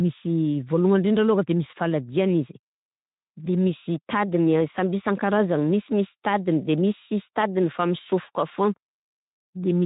misy, vôlohany ndrindra alôhaka de misy faladiany izy de misy tadiny samby isan-karazagny, misy misy tadiny, de misy sisy tadiny fa misofoka foana de